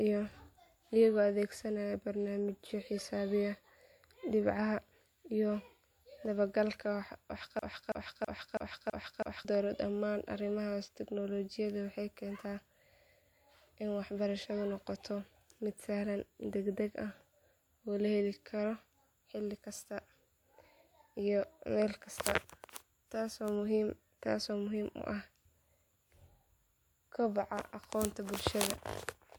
iyagoo adeegsanayo barnaamijyo xisaabiyaa dhibcaha iyo dabagalka waxqabadka daro dhammaan arrimahaas tiknolojiyada waxay keentaa in waxbarashadu noqoto mid sahlan deg deg ah oo leveling karo xili kasta iyo meel kasta taas oo muhiim uu ah kobaca bulshada.